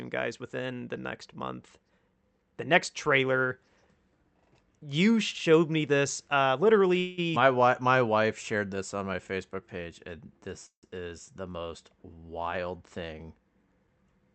guys, within the next month. The next trailer. You showed me this uh, literally. My wife, my wife shared this on my Facebook page, and this is the most wild thing.